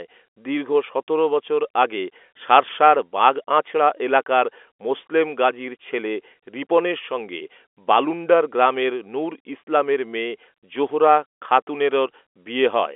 দীর্ঘ সতেরো বছর আগে শার্শার বাগআঁচড়া এলাকার মোসলেম গাজীর ছেলে রিপনের সঙ্গে বালুন্ডা গ্রামের নুর ইসলামের মেয়ে জোহরা খাতুনেরর বিয়ে হয়